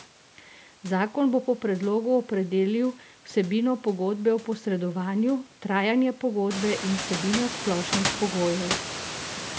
Zakon bo po predlogu opredelil vsebino pogodbe o posredovanju, trajanje pogodbe in vsebino splošnih pogojev.